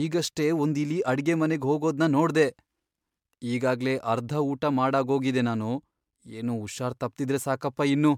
ಈಗಷ್ಟೇ ಒಂದ್ ಇಲಿ ಅಡ್ಗೆಮನೆಗ್ ಹೋಗೋದ್ನ ನೋಡ್ದೆ. ಈಗಾಗ್ಲೇ ಅರ್ಧ ಊಟ ಮಾಡಾಗೋಗಿದೆ ನಾನು. ಏನೂ ಹುಷಾರ್ ತಪ್ದಿದ್ರೆ ಸಾಕಪ್ಪ ಇನ್ನು!